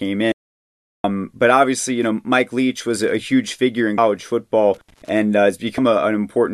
came in. Um, but obviously, you know Mike Leach was a huge figure in college football and uh, has become a, an important